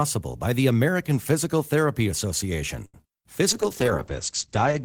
possible by the American Physical Therapy Association. Physical therapists diagnose